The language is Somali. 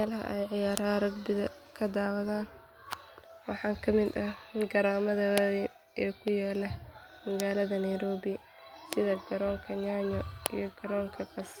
Meelaha aan ciyaaraha rugby-da ka daawaday waxaa ka mid ah garoomada waaweyn ee ku yaalla magaalada nairobi sida garoonka nyayo iyo garoonka